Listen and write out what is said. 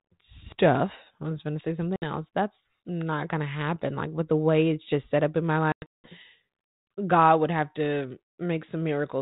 stuff. I was going to say something else. That's not going to happen. Like with the way it's just set up in my life, God would have to make some miracles